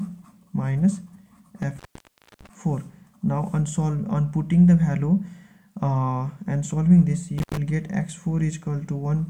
minus fx4 now on solve on putting the value uh, and solving this you get x4 is equal to